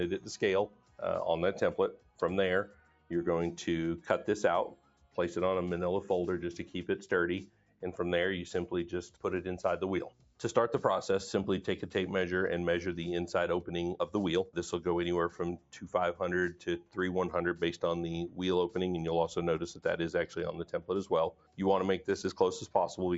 it to scale uh, on that template. From there, you're going to cut this out, place it on a manila folder just to keep it sturdy, and from there you simply just put it inside the wheel. To start the process, simply take a tape measure and measure the inside opening of the wheel. This will go anywhere from 2500 to 3100 based on the wheel opening, and you'll also notice that that is actually on the template as well. You wanna make this as close as possible